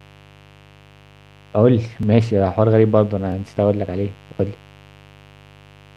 اقول لي ماشي ده حوار غريب برضه انا نسيت اقول لك عليه اقول لي